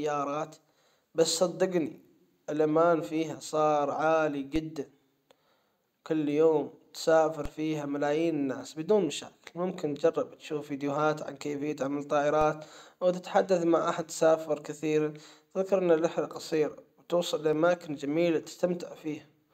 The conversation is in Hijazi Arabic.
الطيارات بس صدجني الامان فيها صار عالي جدا كل يوم تسافر فيها ملايين الناس بدون مشاكل ممكن تجرب تشوف فيديوهات عن كيفية عمل طائرات او تتحدث مع احد سافر كثيرا الرحلة قصيرة وتوصل لاماكن جميلة تستمتع فيها